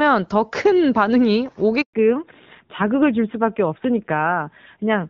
더 큰 반응이 오게끔 자극을 줄 수밖에 없으니까 그냥